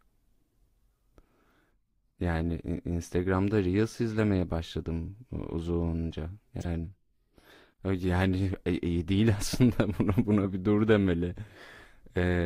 Yani Instagram'da Reels izlemeye başladım uzunca. Yani yani e, iyi değil aslında buna buna bir dur demeli. Eee,